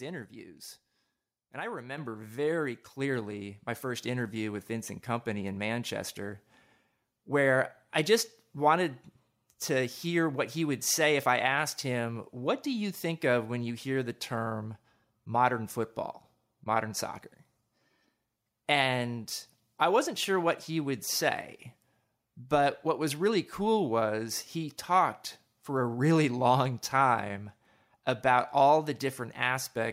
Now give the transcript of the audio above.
interviews, and I remember very clearly my first interview with Vincent Kompany in Manchester, where I just wanted to hear what he would say if I asked him, What do you think of when you hear the term modern football, modern soccer? And I wasn't sure what he would say, but what was really cool was he talked for a really long time about all the different aspects